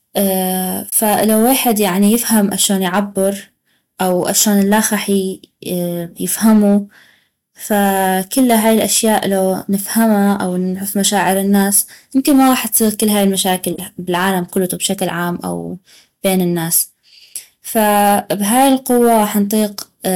فلو ويحد يعني يفهم أشون يعبر أو اشون اللخ غاح يفهمو فكلا هاي الأشياء لو نفهما أو نعف مشاعر الناس يمكن ما غاح تصير هاي المشاكل بالعالم كلتو بشكل عام أو بين الناس أبهاي القوة غاح نطيق